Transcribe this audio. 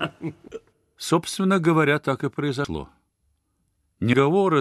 Собственно говоря, так и произошло. Не разговоры,